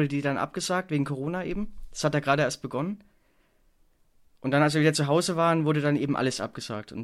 wurde die dann abgesagt, wegen Corona eben. Das hat er gerade erst begonnen. Und dann, als wir wieder zu Hause waren, wurde dann eben alles abgesagt. Und